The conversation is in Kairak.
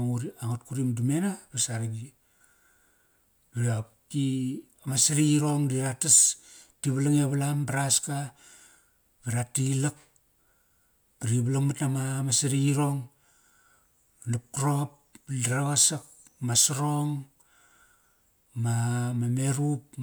angat kurim damena va saragi. Dapki, ma sariyirong di ra tas. Ti valang e valam ba ras ka, ra tilak ba ri valangmat nama ma sariyirong. Nap karop, dara qasak, ma sarong, ma, ma